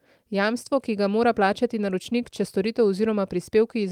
Jamstvo, ki ga mora plačati naročnik, če storitev oziroma prispevki